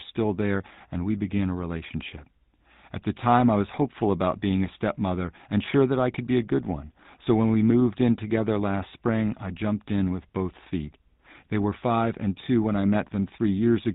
still there, and we began a relationship. At the time, I was hopeful about being a stepmother and sure that I could be a good one, so when we moved in together last spring, I jumped in with both feet. They were five and two when I met them three years